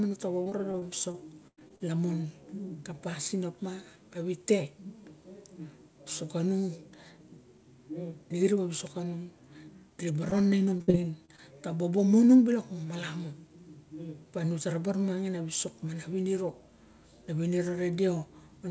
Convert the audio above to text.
tawoworo nava wisok lamun ka pasin opa xa wite wisok kanung dixirip a wisok kanung diraba ron ana inom laxin ka bobo munung silok malamu opa nusa raba runangin a wisok mana winiro na winiro re deo